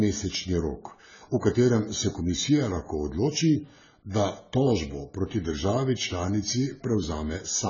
trimesečni rok, v katerem se komisija lahko odloči, da tožbo proti državi članici prevzame